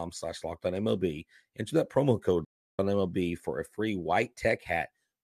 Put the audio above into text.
slash locked on Enter that promo code on MLB for a free white tech hat